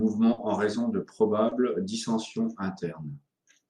mouvement en raison de probables dissensions internes.